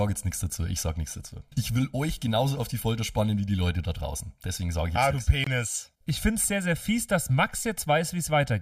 sage jetzt nichts dazu. Ich sage nichts dazu. Ich will euch genauso auf die Folter spannen wie die Leute da draußen. Deswegen sage ich jetzt. Ah, nichts. du Penis. Ich finde es sehr, sehr fies, dass Max jetzt weiß, wie es weitergeht.